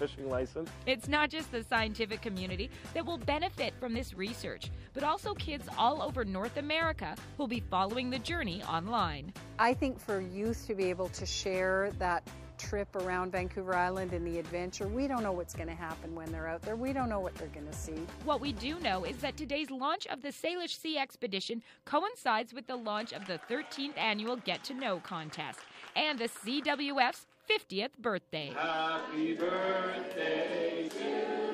fishing license. It's not just the scientific community that will benefit from this research, but also kids all over North America who'll be following the journey online. I think for youth to be able to share that trip around Vancouver Island and the adventure, we don't know what's going to happen when they're out there. We don't know what they're going to see. What we do know is that today's launch of the Salish Sea Expedition coincides with the launch of the 13th annual Get to Know contest and the CWF's 50th birthday. Happy birthday to